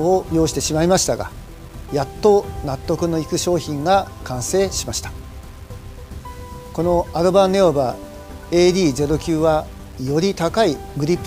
を要してしまいましたがやっと納得のいく商品が完成しましたこのアルバネオバ AD09 はより高いグリップ